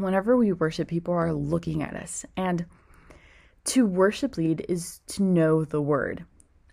Whenever we worship, people are looking at us. And to worship lead is to know the word.